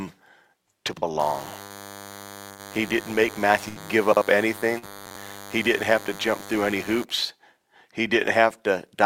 to belong. He didn't make Matthew give up anything, he didn't have to jump through any hoops, he didn't have to